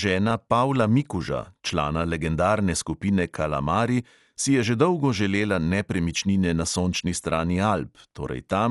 žena pavla mikuža, člana legendarne skupine kalamari, si je že dolgo želela nepremičnine na sončni strani alp, torej tam,